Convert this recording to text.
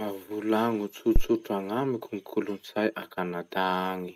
Mba volagno tsotsotra gn'amiko hoe gny kolotsay a Canada agny?